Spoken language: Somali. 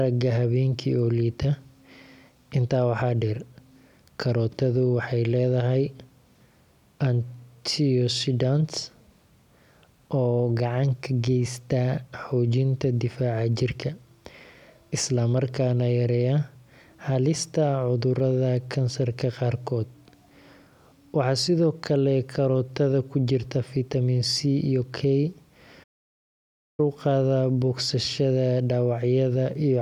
aragga habeenkii oo liita. Intaa waxaa dheer, karootadu waxay leedahay antioxidants oo gacan ka geysta xoojinta difaaca jirka, isla markaana yareeya halista cudurrada kansarka qaarkood. Waxaa sidoo kale karootada ku jirta fiitamiin C iyo K, u qaada bogsashada dhaawacyada iyo